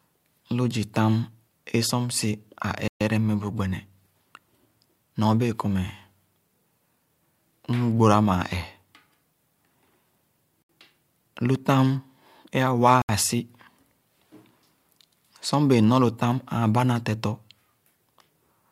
lu zii tam é süm si, ã-ẽẽre meh bu gbene, nɔr bee kɔrmeh mm-gbóra mãã ẽẽ. Lu tam é awãã asi Sor mbẽẽ nɔr lo tam ããn ba na tetɔ,